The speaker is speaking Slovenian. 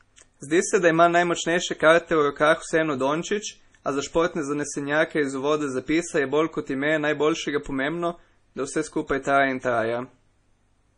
Zdi se, da ima najmočnejše karte v rokah vseeno Dončić, a za športne zanesenjake iz uvoda zapisa je bolj kot ime najboljšega pomembno, da vse skupaj traja in traja ...